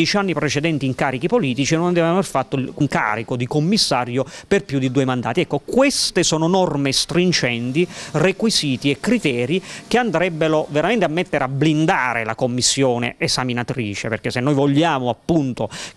dieci anni precedenti incarichi politici e non devono aver fatto un carico di commissario per più di due mandati. Ecco, queste sono norme stringenti, requisiti e criteri pareri che andrebbero veramente a mettere a blindare la commissione esaminatrice, perché se noi vogliamo appunto